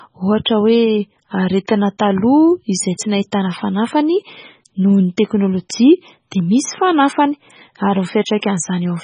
ohatra hoe aretina taloha izay tsy nahitana fanafany, nohon'ny teknôlôjia de misy fanafany, ary ny fiantraikan'izany eo amin'ny